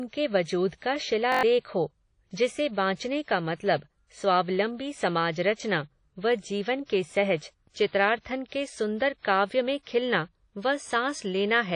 उनके वजूद का शिलालेख हो, जिसे बांचने का मतलब, स्वावलम्बी समाज रचना, व जीवन के सहज, चित्रार्थन के सुंदर काव्य में खिलना, व सांस लेना